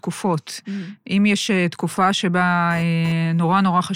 תקופות. Mm. אם יש אה, תקופה שבה אה, נורא נורא